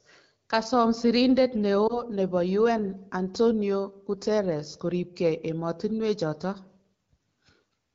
Kasom sirindet neoo nebo UN Antonio Guterres koribgei emotinwechoto